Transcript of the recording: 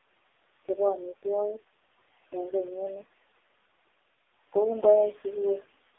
chebo amitwogik en konyunet kou ngoech subui